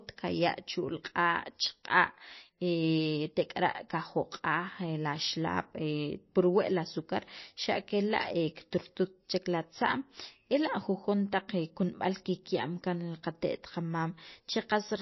kaya chuul q'a' richaq'a tek'ara' ka joq'aaj la ixalab' purwe' la asucar xa kela ki t'urtu't ti chek la tzam ela' jujontaq' kumb'al ki kiyam kan katiit' kamaam che qas